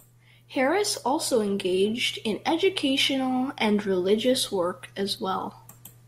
Harris also engaged in educational and religious work as well.